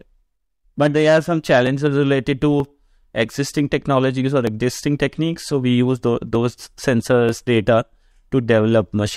but there are some challenges related to existing technologies or existing techniques so we use th- those sensors data to develop machine